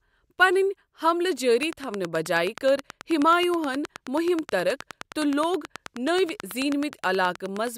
پنٕنۍ حملہٕ جٲری تھاونہٕ بجایہ كٕر ہُمایوٗن ہن مُہم طرک تہٕ لوٚگ نٔوۍ زینِمٕتۍ علاقہٕ